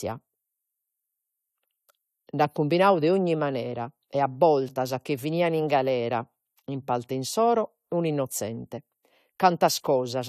nd'at cumbinadu de 'onzi manera e a boltas che finian in galera. In parte insoro unu innozente. Cantas cosas